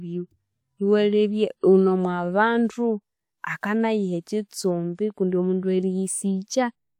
iwalhebya wune omwa bandu akanayiha ekitsumbi kundi omundu eriyisikya